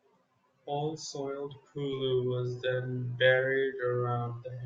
All soiled pulu was then buried around the